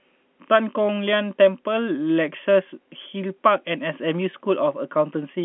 Tan Kong Tian Temple Luxus Hill Park and S M U School of Accountancy